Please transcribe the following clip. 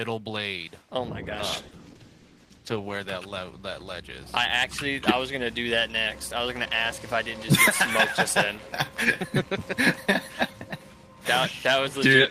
middle blade. Oh, my gosh. Up to where that le that ledge is. I actually, I was gonna do that next. I was gonna ask if I didn't just get smoked just then. That that was legit.